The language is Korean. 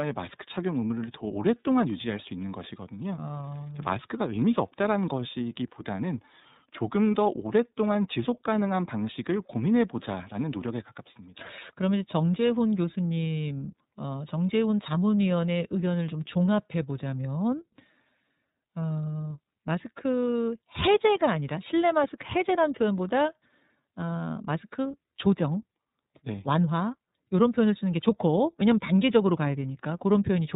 마스크 착용 의무를 더 오랫동안 유지할 수 있는 것이거든요. 아. 그러니까 마스크가 의미가 없다라는 것이기보다는 조금 더 오랫동안 지속 가능한 방식을 고민해 보자라는 노력에 가깝습니다. 그러면 이제 정재훈 교수님, 어, 정재훈 자문위원의 의견을 좀 종합해 보자면 어, 마스크 해제가 아니라 실내 마스크 해제라는 표현보다 어, 마스크 조정, 네. 완화 이런 표현을 쓰는 게 좋고 왜냐하면 단계적으로 가야 되니까 그런 표현이